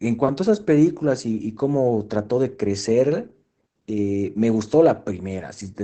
en cuanto a esas películas y, y cómo trató de crecer, eh, me gustó la primera. Si te